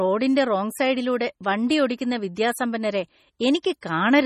റോഡിന്‍റെ റോംഗ് സൈഡിലൂടെ വണ്ടി ഓടിക്കുന്ന വിദ്യാസമ്പന്നരെ എനിക്ക് കാണരുത്.